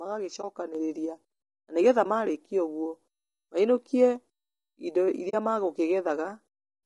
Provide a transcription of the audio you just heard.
magacokanĩrĩria nĩgetha marĩkia ũgwo, mainũkie indo iria makũgethaga.